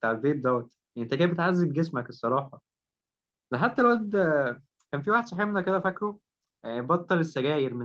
بتاع الفيب دوت يعني انت كده بتعذب جسمك الصراحه ده حتى الواد كان في واحد صاحبنا كده فاكره آه، بطل السجاير من